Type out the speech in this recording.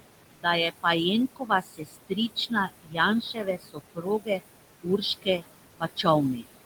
da je Pajenkova sestrična Janševe soproge Urške Bačovnik.